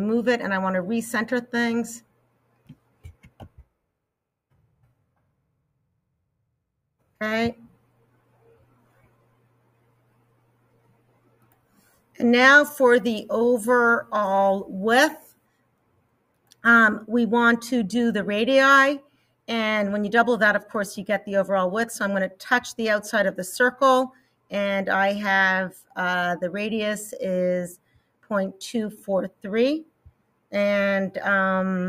move it and I want to recenter things. Okay. And now for the overall width, um, we want to do the radii. And when you double that, of course, you get the overall width. So I'm going to touch the outside of the circle. And I have uh, the radius is 0.243. And um,